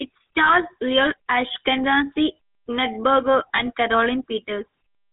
It stars Lior Ashkenazi, Knut Berger, and Caroline Peters.